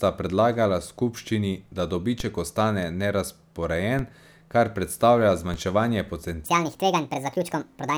sta predlagala skupščini, da dobiček ostane nerazporejen, kar predstavlja zmanjševanje potencialnih tveganj pred zaključkom